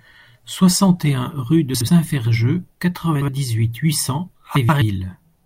soixante et un rue de Saint-Ferjeux, quatre-vingt-huit, huit cents, Haréville